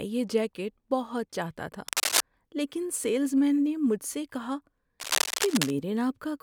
یہ جیکٹ بہت چاہتا تھا لیکن سیلز مین نے مجھ سے کہا کہ میرے ناپ کا